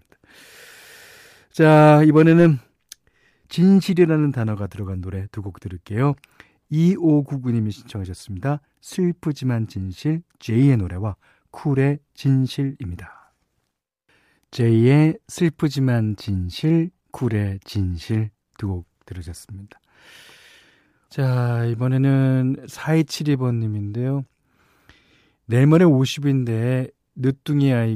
자, 이번에는 진실이라는 단어가 들어간 노래 두 곡 들을게요. 2599님이 신청하셨습니다. 슬프지만 진실, 제이의 노래와 쿨의 진실입니다. 제이의 슬프지만 진실, 쿨의 진실 두 곡 들으셨습니다. 자, 이번에는 4272번님인데요. 내일 모레 50인데, 늦둥이